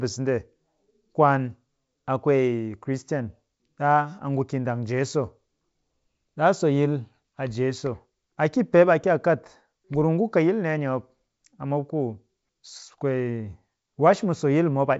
bise nde, kwaan a kwee christian. Ɗaa, a ngu ki ndang jeeso. Ɗaa soyil a jeeso. A ki pee, ɓe a ki a kat ngurum ku ka yil ndeeni mop, a mop ku kwee wash mu soyil mu mop a